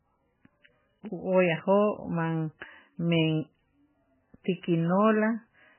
u ollajoo' man men, ti kinoolaj